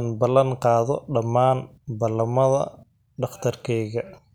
ballan qaado dhammaan ballamada dhakhtarkayga